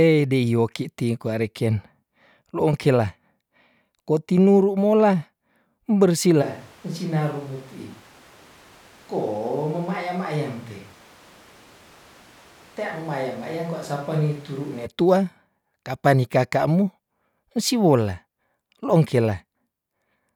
Ey deyoki ti kwa reken, lo ong ke la, ko tinuru mola bersila insina rumut tei ko me mayam ayang te- tea me mayam ayang kwa sapa ni turu netua kapa ni kakamu siwola lo ong ke la